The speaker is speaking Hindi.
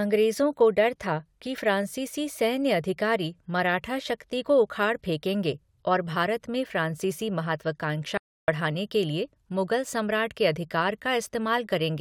अंग्रेजों को डर था कि फ्रांसीसी सैन्य अधिकारी मराठा शक्ति को उखाड़ फेंकेंगे और भारत में फ्रांसीसी महत्वाकांक्षा बढ़ाने के लिए मुगल सम्राट के अधिकार का इस्तेमाल करेंगे।